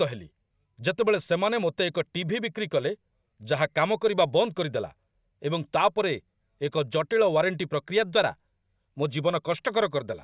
ହେଲି ଯେତେବେଳେ ସେମାନେ ମୋତେ ଏକ ଟି.ଭି. ବିକ୍ରି କଲେ ଯାହା କାମ କରିବା ବନ୍ଦ କରିଦେଲା, ଏବଂ ତା'ପରେ ଏକ ଜଟିଳ ୱାରେଣ୍ଟି ପ୍ରକ୍ରିୟା ଦ୍ୱାରା ମୋ ଜୀବନ କଷ୍ଟକର କରିଦେଲା।